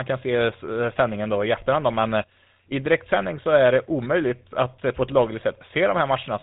kan se eh, sändningen då i efterhand då, men eh, i direktsändning så är det omöjligt att på ett lagligt sätt se de här matcherna